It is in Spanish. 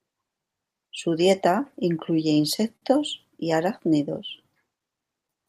Su dieta incluye insectos y arácnidos.